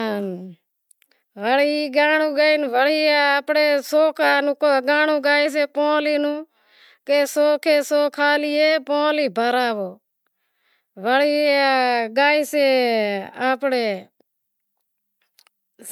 وڑی گانڑو گائے وڑے کہ پونلی بھرائو وڑی اے آنپڑو